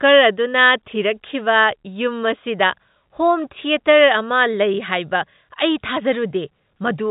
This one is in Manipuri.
ꯑꯗꯨꯅ ꯊꯤꯔꯛꯈꯤꯕ ꯌꯨꯝ ꯑꯁꯤꯗ ꯍꯣꯝ ꯊꯤꯌꯦꯇꯔ ꯑꯃ ꯂꯩ ꯍꯥꯏꯕ ꯑꯩ ꯊꯥꯖꯔꯨꯗꯦ ꯫ꯃꯗꯨ